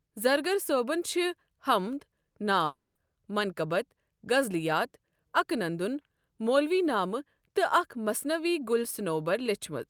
زرگر صأبَن چھ، حمد، نعت، منقبت، غزلیات، اکہٕ نندُن، مولوی نامہٕ تہٕ اَکھ مثنوی گُل صنوبر، لیچھمٕژ۔